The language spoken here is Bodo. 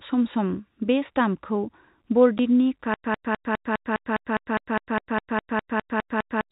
सम सम बे स्टाम्पखौ बर'दिननि कार्ड